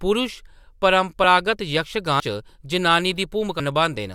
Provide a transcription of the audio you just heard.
पुरुष परंपरागत यक्षगान च जनानी दी भूमका नभांदे